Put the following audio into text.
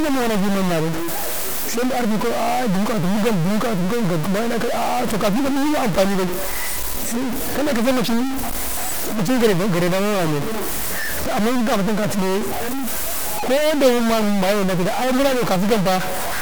men ɗi ma wuna agii manya bay, sai muyaru a'ah mudu mu katum mu mu gam, a'ahma in a kara, toh dumu ka tum gam ma naiina anfani bay, kane ka sai mucum gare ga muna men, to amman gama tun ka yee, ko dawun ma ya, aii muna eh ka su gam faa.